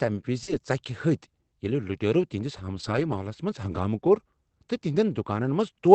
تمہ وز ژکھِ ہتۍ ییٚلہ لُٹیرو تہنٛدس ہمسایہ محلس منٛز ہنگامہٕ کوٚر تہٕ تہنٛدین دکانن منٛز توڑ